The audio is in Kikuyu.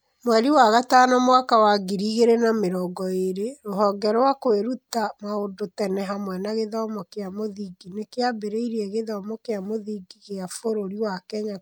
Mweri wa gatano mwaka wa ngiri igĩrĩ na mĩrongo ĩĩrĩ, Rũhonge rwa Kwĩruta Maũndũ Tene hamwe na Gĩthomo kĩa Mũthingi nĩ kĩambĩrĩirie Gĩthomo kĩa Mũthingi gĩa Bũrũri wa Kenya